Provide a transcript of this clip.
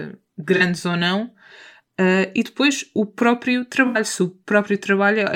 grandes ou não, Uh, e depois o próprio trabalho, se o próprio trabalho é